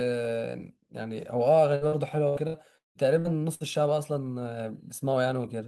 آه، يعني هو اه اغاني برضه حلوة وكده وتقريبا نص الشعب اصلا آه، بيسمعه يعني وكده